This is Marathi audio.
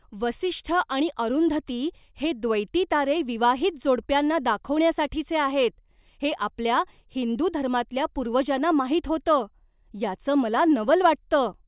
वसिष्ठ आणि अरुंधती हे द्वैती तारे विवाहित जोडप्यांना दाखवण्यासाठीचे आहेत हे आपल्या हिंदू धर्मातल्या पूर्वजांना माहीत होतं, याचं मला नवल वाटतं.